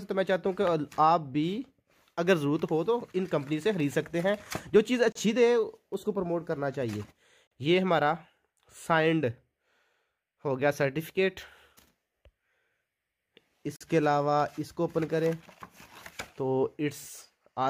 अच्छा तो मैं चाहता हूँ कि आप भी अगर ज़रूरत हो तो इन कंपनी से खरीद सकते हैं जो चीज़ अच्छी दे उसको प्रमोट करना चाहिए ये हमारा साइंड हो गया सर्टिफिकेट इसके अलावा इसको ओपन करें तो इट्स